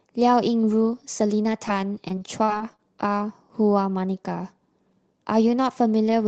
Liao Yingru Selena Tan and Chua Ah Huwa Monica are you not familiar with